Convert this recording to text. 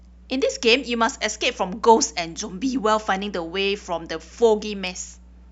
in this game you must escape from ghost and zombie while finding the way from the foggy maze